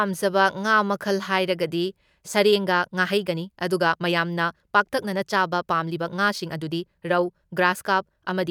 ꯄꯥꯝꯖꯕ ꯉꯥ ꯃꯈꯜ ꯍꯥꯏꯔꯒꯗꯤ ꯁꯔꯦꯡꯒ ꯉꯥꯍꯩꯒꯅꯤ, ꯑꯗꯨꯒ ꯃꯌꯥꯝꯅ ꯄꯥꯛꯇꯛꯅꯅ ꯆꯥꯕ ꯄꯥꯝꯂꯤꯕ ꯉꯥꯁꯤꯡ ꯑꯗꯨꯗꯤ ꯔꯧ, ꯒ꯭ꯔꯥꯁꯀꯥꯔꯞ ꯑꯃꯗꯤ